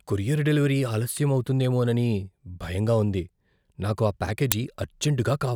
courier delivery ఆలస్యం అవుతుందేమోనని భయంగా ఉంది, నాకు ఆ ప్యాకేజీ అర్జెంటుగా